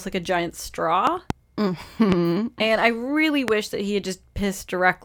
like a giant straw. Mm-hmm. And I really wish that he had just pissed directly